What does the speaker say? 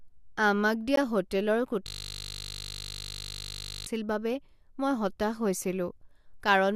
আমাক দিয়া হোটেলৰ কোঠাটো আছিল বাবে মই হতাশ হৈছিলোঁ কাৰণ